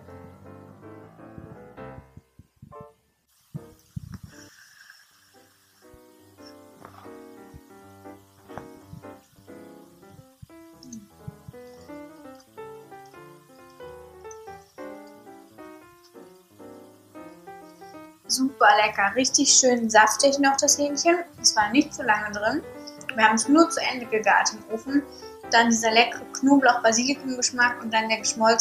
super lecker, richtig schön saftig noch das Hähnchen. Es war nicht zu lange drin. Wir haben es nur zu Ende gegart im Ofen. Dann dieser leckere Knoblauch-Basilikum-Geschmack und dann der geschmolzene